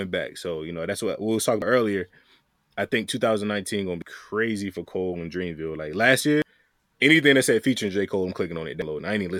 back. So you know that's what we was talking about earlier. I think 2019 gonna be crazy for Cole and Dreamville. Like last year, anything that said featuring J Cole, I'm clicking on it, downloading. I ain't even